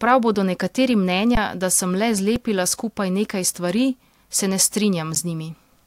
Čeprav bodo nekateri mnenja, da sem le zlepila skupaj nekaj stvari, se ne strinjam z njimi.